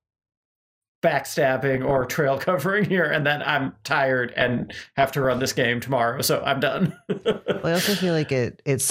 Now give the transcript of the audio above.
backstabbing or trail covering here, and then I'm tired and have to run this game tomorrow, so I'm done. well, I also feel like it it